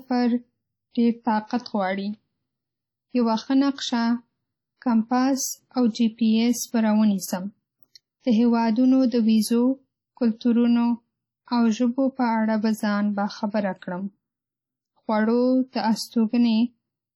سفر ډېر طاقت غواړي. یوه ښه نقشه، کمپاس، او جي پی ایس به راونیسم. د هېوادونو د ویزو، کلتورونو، او ژبو په اړه به ځان با خبره کړم. خوړو، د استوګنې